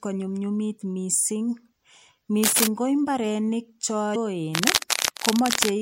ko nyumnyumit missing, missing ko mbaronik chaan yoen ii komachei